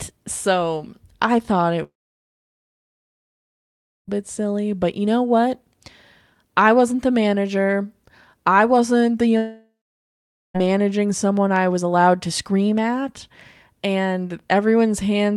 So I thought it bit silly, but you know what? I wasn't the manager. I wasn't the managing someone I was allowed to scream at and everyone's hands